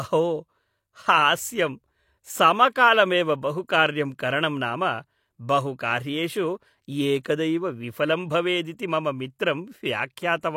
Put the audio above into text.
अहो हास्यं! समकालमेव बहुकार्यं करणं नाम बहुकार्येषु एकदैव विफलं भवेदिति मम मित्रं व्यख्यातवान्।